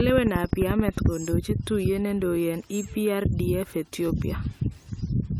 Kakilewen Abiy Ahmed kondochi katuyet nendoi en EPRDF Ethiopia.